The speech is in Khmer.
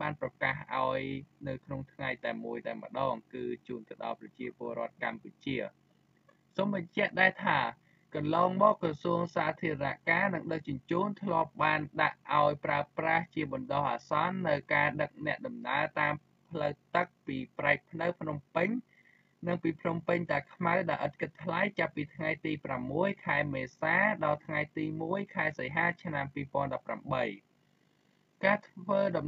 បានប្រកាសឲ្យ នៅក្នុងថ្ងៃតែមួយតែម្ដង គឺជូនទៅដល់ប្រជាពលរដ្ឋកម្ពុជាសូមបញ្ជាក់ដែរថាកន្លងមកក្រសួងសាធារណការនិងដឹកជញ្ជូន ធ្លាប់បាន ដាក់ឲ្យប្រើប្រាស់ជាបណ្ដោះអាសន្ននៅការដឹកអ្នកដំណើរតាមផ្លូវទឹកពីប្រែកភ្នៅភ្នំពេញនិងពីភ្នំពេញតាខ្មៅដល់ឥតគិតថ្លៃចាប់ពីថ្ងៃទី6ខែមេសាដល់ថ្ងៃទី1ខែសីហាឆ្នាំ2018ការធ្វើដំ